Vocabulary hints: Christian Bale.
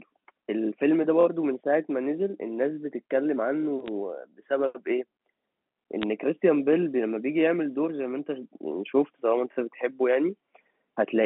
الفيلم ده برضو من ساعة ما نزل الناس بتتكلم عنه بسبب إيه إن كريستيان بيل بي- لما بيجي يعمل دور زي ما أنت ش- يعني شفت طالما أنت بتحبه يعني هتلاقيه